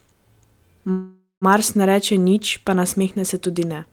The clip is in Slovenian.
Mars ne reče nič, pa nasmehne se tudi ne.